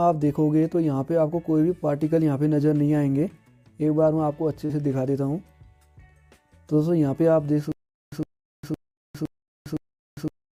आप देखोगे तो यहाँ पे आपको कोई भी पार्टिकल यहाँ पे नज़र नहीं आएंगे एक बार मैं आपको अच्छे से दिखा देता हूँ तो दोस्तों यहाँ पे आप देख सकते